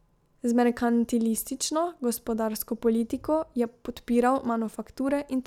Z merkantilistično gospodarsko politiko je podpiral manufakture in